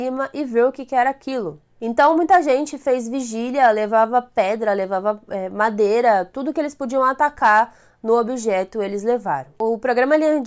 cima e ver o que, que era aquilo. Então muita gente fez vigília, levava pedra, levava é, madeira, tudo que eles podiam atacar no objeto eles levaram. O programa Linha